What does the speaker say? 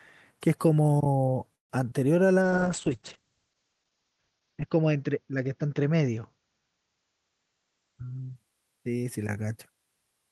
Que es como anterior a la Switch. Es como entre la que está entre medio. Mm, Sí, sí, la cacho.